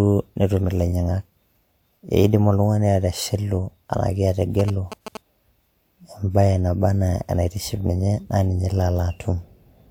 netum ilainyiang'ak eidim oltung'ani ateshelu enake ategelu embaye naba anaa enaitiship ninye naa ninye elo alo atum